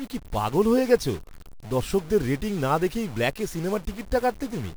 কি পাগল হয়ে গেছ? দর্শকদের রেটিং না দেখেই ব্ল্যাকে সিনেমার টিকিট কাটলে তুমি!